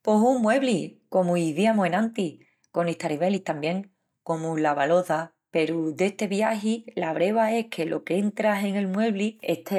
Pos un muebli, comu iziamus enantis, con estaribelis tamién, comu'l lavaloças, peru d'esti viagi la breva es que lo qu'entras en el muebli estea